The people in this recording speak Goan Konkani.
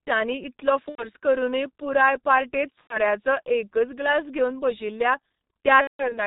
इश्टांनी इतलो फोर्स करूनय पुराय पार्टेंत सोऱ्याचो एकच ग्लास घेवन बशिल्ल्या त्या